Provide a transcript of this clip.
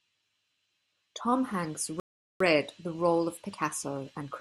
Tom Hanks read the role of Picasso, and